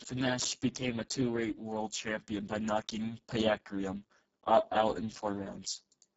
Fenech became a two-weight world champion by knocking Payakarum out in four rounds.